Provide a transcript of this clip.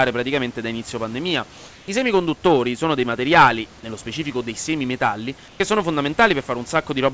praticamente da inizio pandemia. I semiconduttori sono dei materiali, nello specifico dei semimetalli, che sono fondamentali per fare un sacco di roba